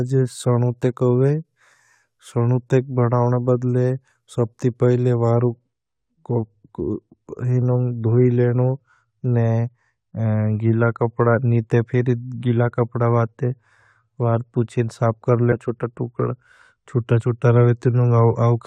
काजे सणूतेक होगे। सणूतेक बनावन बदले सब्ति पहले वारू कोईनों दोई लेनों ने गीला कपड़ा नीते फेरी गीला कपड़ा वाते। वार्ध पुछीन साप कर चुटा टुकड़ा। चुटा चुटा रवे तुनों आउखात